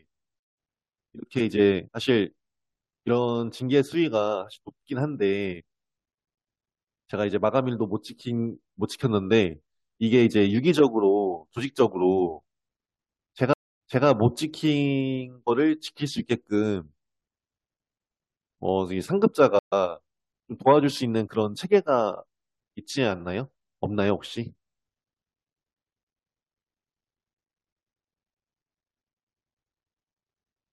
이렇게 이제 사실 이런 징계 수위가 사실 높긴 한데 제가 이제 마감일도 못 지킨, 못 지켰는데, 이게 이제 유기적으로, 조직적으로, 제가 못 지킨 거를 지킬 수 있게끔, 어, 이 상급자가 좀 도와줄 수 있는 그런 체계가 있지 않나요? 없나요, 혹시?